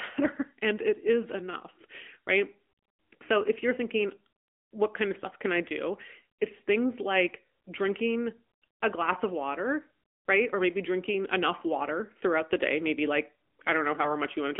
matter and it is enough, right? So if you're thinking, what kind of stuff can I do? It's things like drinking a glass of water right? Or maybe drinking enough water throughout the day, maybe like, I don't know, however much you want to